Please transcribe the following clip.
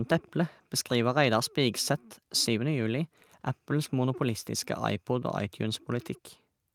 eple" beskriver Reidar Spigseth 7. juli Apples monopolistiske iPod- og iTunes-politikk.